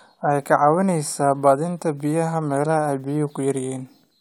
Waxay ka caawisaa badbaadinta biyaha meelaha ay biyuhu ku yar yihiin.